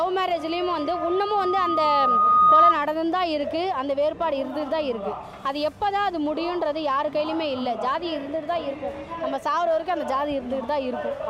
love மேரேஜ்லேயும் வந்து இன்னமும் வந்து அந்த கொலை நடந்து தான் இருக்குது அந்த வேறுபாடு இருந்துட்டு தான் இருக்குது அது எப்போ தான் அது முடியுன்றது யார் கையிலுமே இல்லை ஜாதி இருந்துட்டு தான் இருக்கும் நம்ம சாகிற வரைக்கும் அந்த ஜாதி இருந்துட்டு தான் இருக்கும்